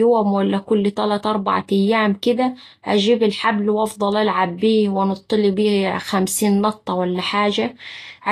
يوم ولا كل تلات أربع تيام كدا أجيب الحبل وأفضل ألعب بيه وأنطلي بيه خمسين نطة ولا حاجة،